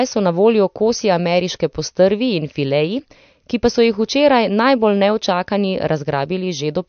so na voljo kosi ameriške postrvi in fileji, ki pa so jih včeraj najbolj neučakani razgrabili že